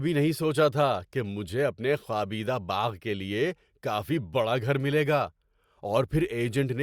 نہیں سوچا تھا کہ مجھے اپنے خوابیدہ باغ کے لیے کافی بڑا گھر ملے گا، اور پھر ایجنٹ نے